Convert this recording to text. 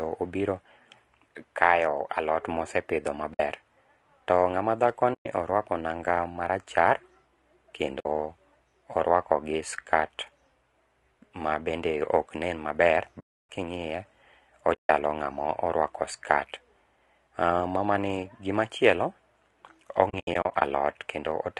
obiro kayo alot mosipitho maber. To ng'amadhakoni orwako nanga marachar kendo orwako gi skat ma bende ok nen maber king'iye ochalo ng'ama orwako skat, mamani gimachielo ong'iyo alot kendo